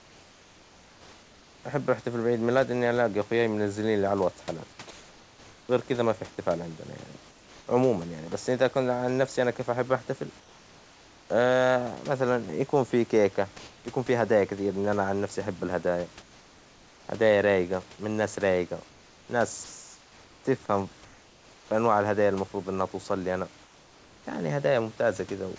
أحب احتفل بعيد ميلادي إني ألاقي أخوياي منزلين لي على الواتس حلات غير كذا ما في احتفال عندنا يعني عموما، يعني بس إذا كنت عن نفسي أنا كيف احب احتفل? مثلا يكون في كيكة، يكون في هدايا كثير إني أنا عن نفسي أحب الهدايا، هدايا رايجة من ناس رايجة، ناس تفهم في أنواع الهدايا المفروظ إنها توصل لي أنا. يعني هدايا ممتازة كدا.